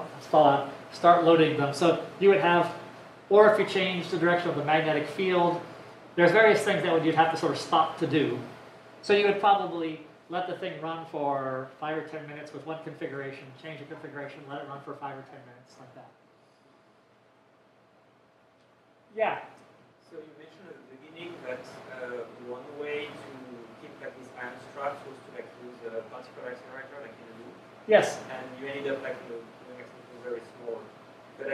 fall out start loading them. So you would have, or if you change the direction of the magnetic field, there's various things that would you'd have to sort of stop to do. So you would probably let the thing run for five or 10 minutes with one configuration, change the configuration, let it run for five or 10 minutes, like that. Yeah? So you mentioned at the beginning that uh, one way to keep like these iron strap was to like use a particle accelerator like in a loop. Yes. And you ended up like but